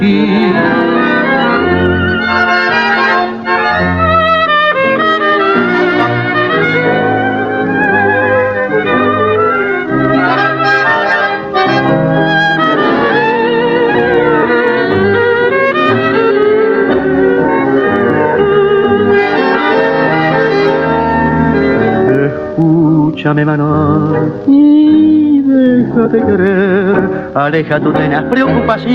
ti. escúchame mano, y déjate querer, aleja tu tenaz preocupación,